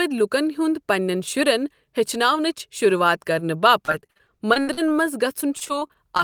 بٔدۍ لوٗکَن ہُنٛد پنِنٮ۪ن شُرٮ۪ن ہیٚچھناونِچ شروٗعات کرنہٕ باپتھ مٔنٛدرَن منٛز گژھُن چھُ